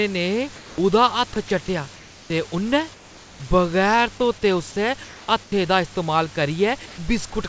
ने उʼदा हत्थ चट्टेआ ते उʼन्नै बगैर धोते उस्सै हत्थै दा इस्तेमाल करियै बिस्कुट